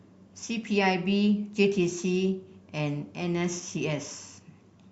C P I B J T C and N S C S